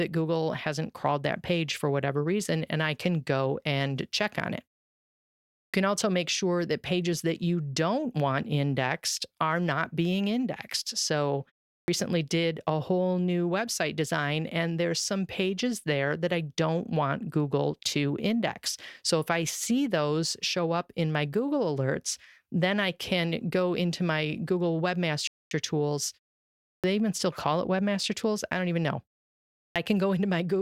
that Google hasn't crawled that page for whatever reason and I can go and check on it. can also make sure that pages that you don't want indexed are not being indexed. So recently did a whole new website design, and there's some pages there that I don't want Google to index. So if I see those show up in my Google alerts, then I can go into my Google Webmaster Tools. they even still call it Webmaster Tools? I don't even know. I can go into my